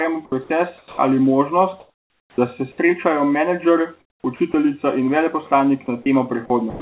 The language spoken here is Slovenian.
proces ali možnost, da se srečajo menedžer, učiteljica in veleposlanik na temo prihodnosti?